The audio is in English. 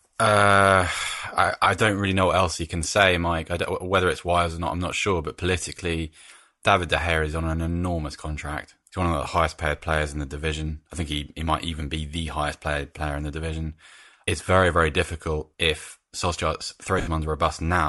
Uh, I, I don't really know what else you can say, Mike. whether it's wise or not, I'm not sure. But politically, David De Gea is on an enormous contract. He's one of the highest paid players in the division. I think he, he might even be the highest paid player in the division. It's very, very difficult if Solskjaer throws him under a bus now